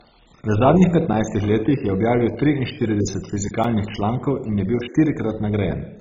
V zadnjih petnajstih letih je objavil triinštirideset fizikalnih člankov in je bil štirikrat nagrajen.